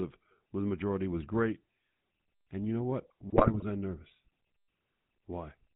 was the majority was great. And you know what? Why was I nervous? Why?